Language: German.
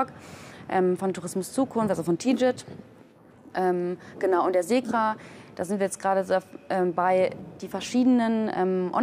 ähm, von Tourismus Zukunft, also von TIGIT ähm, genau, und der SEGRA, da sind wir jetzt gerade ähm, bei, die verschiedenen ähm,